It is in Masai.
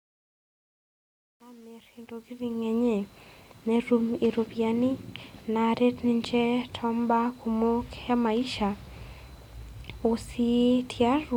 ilaramatak intokitin enche, netum iropiani naret ninche too mbaa kumok emaisha o sii tiatua